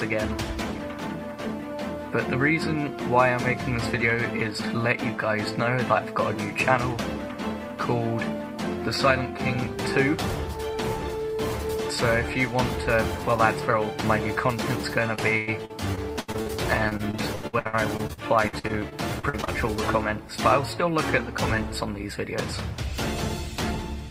again. But the reason why I'm making this video is to let you guys know that I've got a new channel called The Silent King 2. So if you want to, well that's where all my new content's going to be and where I will reply to pretty much all the comments, but I'll still look at the comments on these videos.